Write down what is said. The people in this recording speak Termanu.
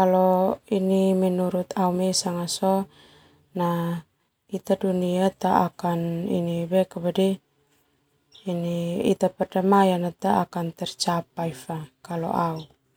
Kalau menurut au ita dunia perdamaian ta akan tercapai fa.